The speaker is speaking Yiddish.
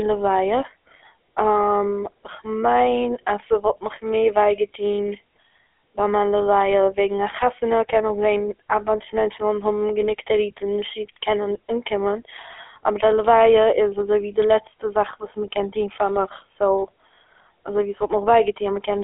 לוויה, איך מיין אז ס'וואלט מיך מער וויי געטוהן ביי מיין לוויה וועגן א חתונה קען מען זעהן א באנטש מענטשן וועלן האבן געונג תירוצים נישט צו קענען אנקומען, אבער ביי א לווייה איז אזויווי די לעצטע זאך וואס מ'קען טוהן פאר מיך, סו, ס'וואלט מיך וויי געטוהן אז מ'קען